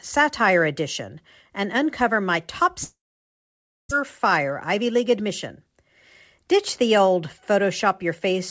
Satire Edition and uncover my top surefire Ivy League admission. Ditch the old Photoshop your face